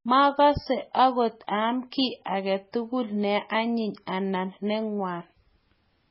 makase akot aam kiy age tugul ne anyiny anan ne ngawn